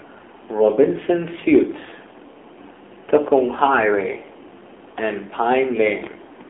Robinson Suites Tekong Highway and Pine Lane